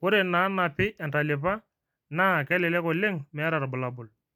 ore naanapi entalipa naa kelelek oleng meeta irbulabul